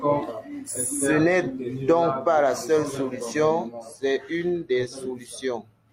Ce n’est donc pas la seule solution ; c’est une des solutions.